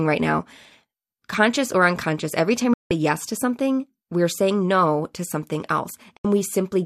right now. Conscious or unconscious, every time yes to something, we're saying no to something else. And we simply